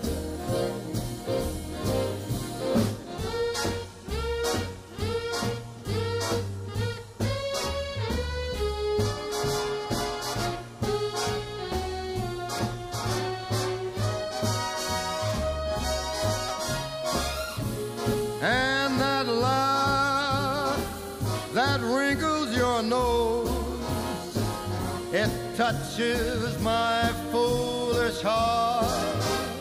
laugh that wrinkles your nose. It touches my foolish heart.